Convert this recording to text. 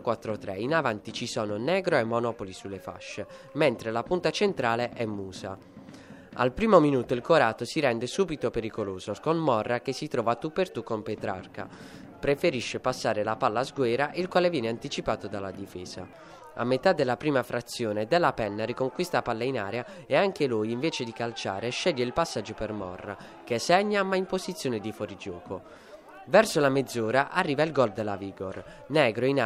4-4-3, in avanti ci sono Negro e Monopoli sulle fasce, mentre la punta centrale è Musa. Al primo minuto il Corato si rende subito pericoloso con Morra che si trova tu per tu con Petrarca. Preferisce passare la palla a Sguera, il quale viene anticipato dalla difesa. A metà della prima frazione, Della Penna riconquista palla in area e anche lui, invece di calciare, sceglie il passaggio per Morra, che segna ma in posizione di fuorigioco. Verso la mezz'ora arriva il gol della Vigor. Negro in